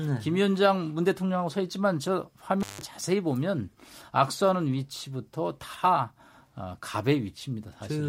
네. 김 위원장 문 대통령하고 서 있지만 저 화면을 자세히 보면 악수하는 위치부터 다 어, 갑의 위치입니다. 사실은.